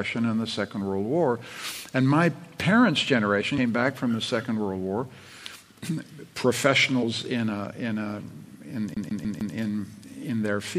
and the Second World War. And my parents' generation came back from the Second World War, professionals in, a, in, a, in, in, in their